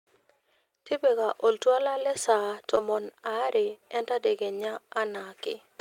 tipika oltwala le saa tomon aare entadekenya enaake